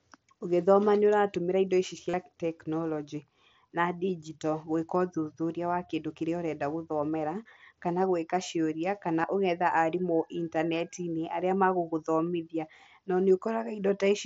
ũgĩthoma nĩ ũratũmĩra indo ici cia teknorojĩ, na ndigito gwĩka ũthũthũria wa kĩndũ kĩrĩa ũrenda gũthomera kana gwĩka ciũria kana ũgetha arimũ intaneti-inĩ arĩa magũgũthomithia ,na nĩ ũkoraga indo icio